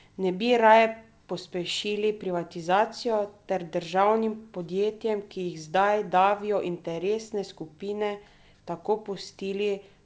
Ne bi raje pospešili privatizacijo ter državnim podjetjem, ki jih zdaj davijo interesne skupine, tako pustili